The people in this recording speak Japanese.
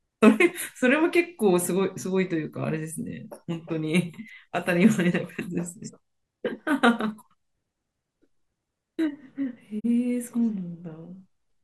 それも結構すごい、すごいというか、あれですね。本当に 当たり前な感じですね。へえ、そうなんだ。